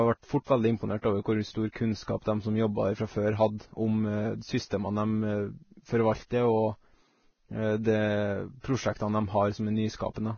vart fort veldig imponert over hvor stor kunnskap dem som jobba der fra før hadde om d systemene dem forvalter og det prosjektene dem har som er nyskapende.